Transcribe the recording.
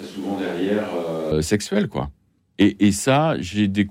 souvent derrière sexuelle, quoi. Et, ça, j'ai découvert